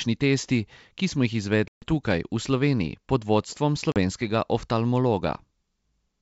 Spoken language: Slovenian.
testi, ki smo jih izvedli tukaj, v Sloveniji, pod vodstvom slovenskega oftalmologa.